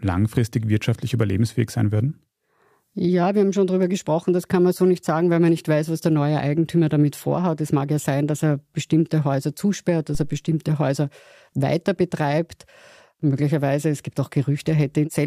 langfristig wirtschaftlich überlebensfähig sein werden? Ja, wir haben schon darüber gesprochen, das kann man so nicht sagen, weil man nicht weiß, was der neue Eigentümer damit vorhat. Es mag ja sein, dass er bestimmte Häuser zusperrt, dass er bestimmte Häuser weiter betreibt. Möglicherweise, es gibt auch Gerüchte, er hätte